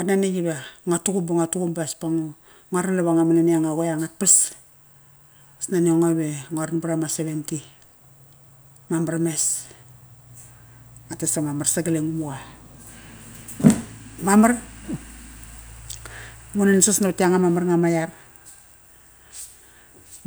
nanetk iva ngu tuqum ba ngua tuqum bas pa ngu, ngua ran navanga manania anga qoe angat pas. As nania ngo ive ngo ran barama seventy. Mamar, mes, nga tes ama mar sagale Ngamuqa. Mamar. Ngu nansas navat yanga ma